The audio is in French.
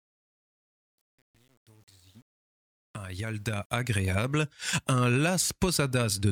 un sublime Dongzi, un Yalda agréable, un Las Posadas de